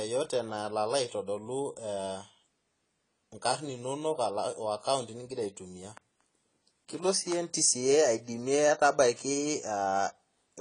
yoyote nalo alo aitodolu inkarn inonok woaccount nigira aitumia Kelo sii NTCA aidimie tabaiki